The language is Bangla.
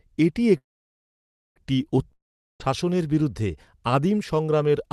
এটি একটি শাসনের বিরুদ্ধে আদিম সংগ্রামের